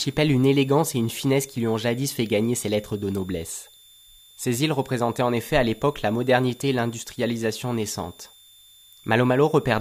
l'archipel une élégance et une finesse qui lui ont jadis fait gagner ses lettres de noblesse. Ces îles représentaient en effet à l'époque la modernité et l'industrialisation naissante. Malo repère